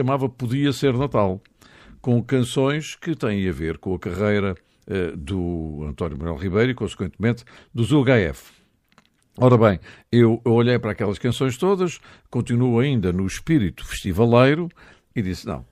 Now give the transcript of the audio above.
chamava Podia Ser Natal, com canções que têm a ver com a carreira uh, do António Manuel Ribeiro e, consequentemente, do ZULGAF. Ora bem, eu olhei para aquelas canções todas, continuo ainda no espírito festivaleiro e disse: não,